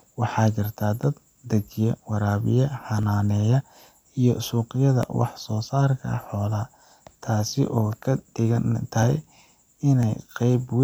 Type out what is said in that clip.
waxaa jira dad daajiya, waraabiya, xanaaneya, iyo suuqgeeya wax soo saarka xoolaha. Taasi waxay ka dhigaysaa inay qayb